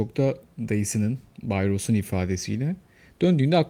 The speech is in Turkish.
çok da dayısının Bayros'un ifadesiyle döndüğünde